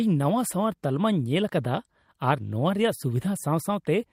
ᱤᱧ ᱱᱟᱶᱟ ᱥᱟᱶᱟᱨ ᱛᱟᱞᱢᱟᱧ ᱧᱮᱞ ᱟᱠᱟᱫᱟ ᱟᱨ ᱱᱚᱶᱟ ᱨᱮᱭᱟᱜ ᱥᱩᱵᱤᱫᱷᱟ ᱥᱟᱣᱥᱟᱣᱛᱮ